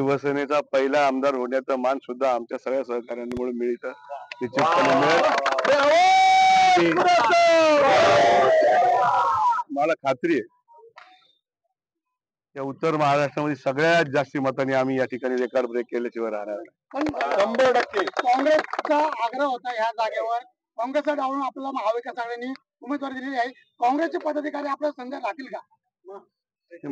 शिवसेनेचा पहिला आमदार होण्याचा मान सुद्धा आमच्या सगळ्या सहकाऱ्यांमुळे मिळत हो! हो! मला खात्री आहे या उत्तर महाराष्ट्रामध्ये सगळ्यात जास्ती मताने आम्ही या ठिकाणी रेकॉर्ड ब्रेक केल्याशिवाय राहणार काँग्रेसचा आग्रह होता या जागेवर काँग्रेसला डावून आपल्याला महाविकास आघाडीने उमेदवारी दिलेली आहे काँग्रेसचे पदाधिकारी आपला संघ राहतील का